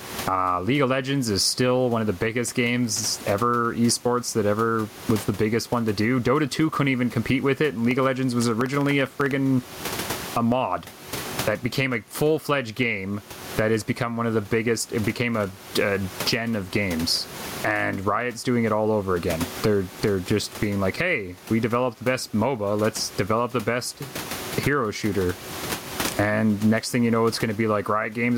Uh, League of Legends is still one of the biggest games ever, esports that ever was the biggest one to do. Dota 2 couldn't even compete with it, and League of Legends was originally a friggin' a mod that became a full fledged game that has become one of the biggest. It became a, a gen of games, and mm. Riot's doing it all over again. They're they're just being like, hey, we developed the best MOBA. Let's develop the best hero shooter. And next thing you know, it's going to be like Riot Games